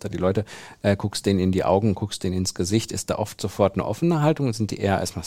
da die Leute, äh, guckst denen in die Augen, guckst denen ins Gesicht. Ist da oft sofort eine offene Haltung? Sind die eher erstmal